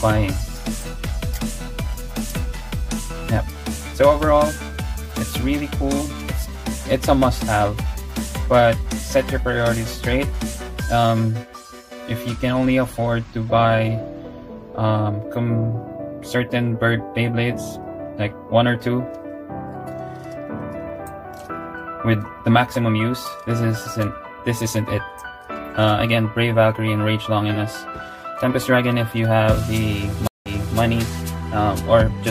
buying. Yep. So overall, it's really cool. It's, it's a must-have, but set your priorities straight. Um, if you can only afford to buy um, certain bird Beyblades, like one or two with the maximum use. This isn't this isn't it. Uh, again, Brave Valkyrie and Rage Longinus. Tempest Dragon if you have the money, um, or